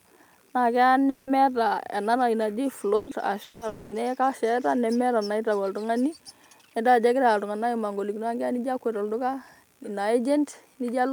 naa keya nemeeta ena toki naji float ashuaa ake cash eeta nemeeta inaitau oltungani.